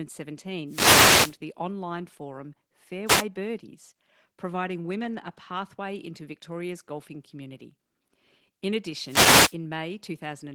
2017 Nikki formed the online forum Fairway Birdies, providing women a pathway into Victoria's golfing community. In addition, in May 2020,